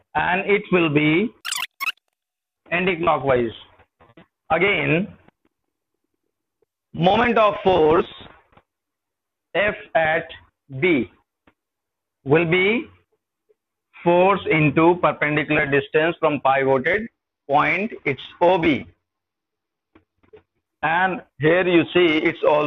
and it will be anticlockwise. Again, moment of force F at B will be force into perpendicular distance from pivoted point it's OB and here you see it's